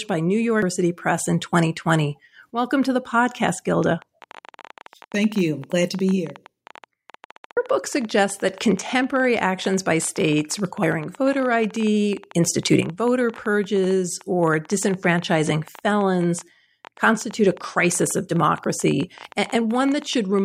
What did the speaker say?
by New York University Press in 2020. Welcome to the podcast, Gilda. Thank you. I'm glad to be here. Your book suggests that contemporary actions by states requiring voter ID, instituting voter purges, or disenfranchising felons constitute a crisis of democracy and, one that should